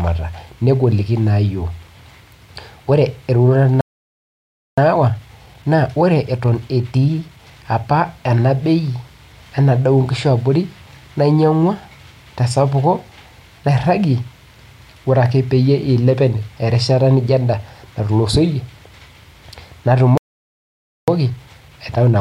eshumata negoliki naa yiok na lre atan etii enabei endaa onkishu abornainyangua tesapuko nairagie ore pengasa aidip erishata nijo ena nasieki